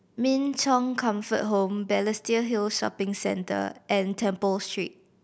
Min Chong Comfort Home Balestier Hill Shopping Centre and Temple Street